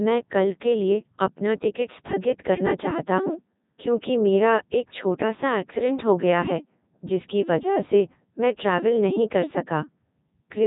मैं कल के लिए अपना टिकट स्थगित करना चाहता हूँ, क्योंकि मेरा एक छोटा सा ऐक्सिडेंट हो गया है, जिसकी वजह से मैं ट्रैवल नहीं कर सका।